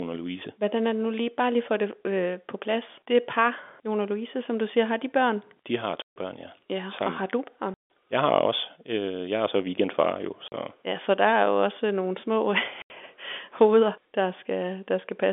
og Louise. Hvordan er det nu lige, bare lige for det øh, på plads? Det par, Jon og Louise, som du siger, har de børn? De har to børn, ja. Ja, sammen. og har du børn? Jeg har også. Øh, jeg er så weekendfar jo. Så. Ja, så der er jo også øh, nogle små hoveder, der skal, der skal